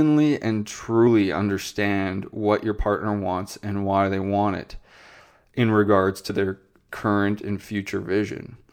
and truly understand what your partner wants and why they want it in regards to their current and future vision.